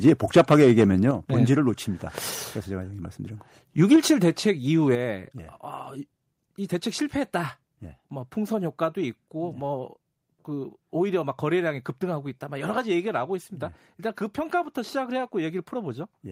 복잡하게 얘기하면요 네. 본질을 놓칩니다. 그래서 제가 여기 말씀드린 거. 6.17 대책 이후에 예. 어, 이 대책 실패했다. 예. 뭐 풍선 효과도 있고 예. 뭐그 오히려 막 거래량이 급등하고 있다. 막 여러 가지 얘기를 하고 있습니다. 네. 일단 그 평가부터 시작을 해갖고 얘기를 풀어보죠.